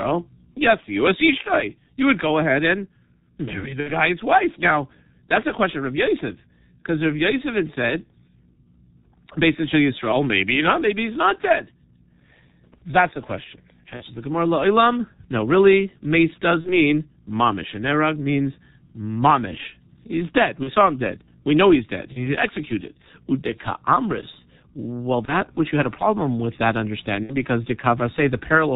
yes, you you would go ahead and marry the guy's wife. Now, that's a question of Yosef, because Rav Yosef had said, based in Shal Yisrael, maybe not, maybe he's not dead. That's a question. Answers the Gemara La'ilam. No, really, mace does mean mamish, and erag means mamish. He's dead. We saw him dead. We know he's dead. He's executed. Udeka amris. Well, that which you had a problem with that understanding because de say the parallel